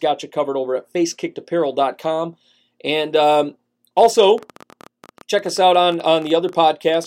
got you covered over at facekickedapparel.com. And um, also, check us out on, on the other podcast.